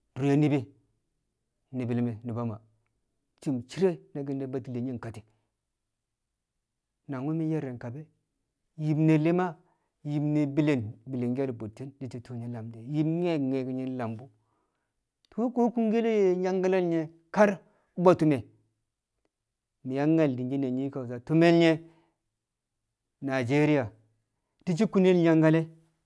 dure ni̱bi̱ ni̱bi̱l me̱ nu̱ba Maa cum cire̱ naki̱n ne̱ Batile nyi̱ kati̱ nangwu̱ mi̱ ye̱rni̱n kabe̱ yim ne̱ li̱ma yim ne̱ bi̱li̱ng, bi̱li̱ngke̱l bu̱tti̱n di̱ shi̱ tu̱u̱ nyi̱ lam she̱ yim ne̱ ye̱yye̱n nyi̱ lam bu̱ tu̱u̱ ko kungkel nangkale̱ ye̱ kar bo̱ ti̱me̱ mi̱ yang din she̱ nyii Kawusa ti̱me̱ ye̱ Najeriya di shi kunel nangkale̱